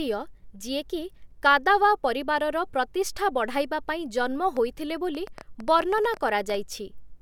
ଯିଏକି କାଦାୱା ପରିବାରର ପ୍ରତିଷ୍ଠା ବଢ଼ାଇବାପାଇଁ ଜନ୍ମ ହୋଇଥିଲେ, ବୋଲି ବର୍ଣ୍ଣନା କରାଯାଇଛି ।